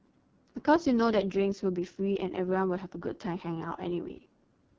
because you know that drinks will be free and everyone will have a good time hanging out anyway